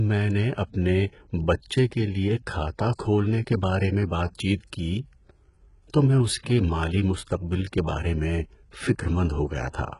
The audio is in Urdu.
میں نے اپنے بچے کے لیے کھاتہ کھولنے کے بارے میں بات چیت کی تو میں اس کے مالی مستقبل کے بارے میں فکرمند ہو گیا تھا۔